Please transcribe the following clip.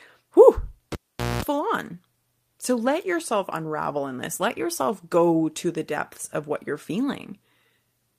whew, full on. So let yourself unravel in this. Let yourself go to the depths of what you're feeling.